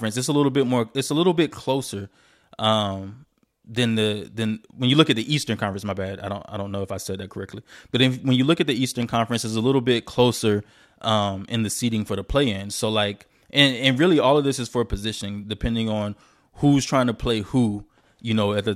it's a little bit more. It's a little bit closer um, than the than when you look at the Eastern Conference. My bad, I don't I don't know if I said that correctly. But if, when you look at the Eastern Conference, it's a little bit closer um, in the seating for the play-in. So like, and and really all of this is for positioning, depending on who's trying to play who, you know, at the